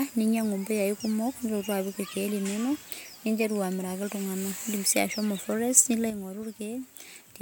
ninyang'u mpuyai kumok nilotu apik irkeek linonok, ninteru amiraki iltung'anak. Idim si ashomo forest nilo aing'oru irkeek,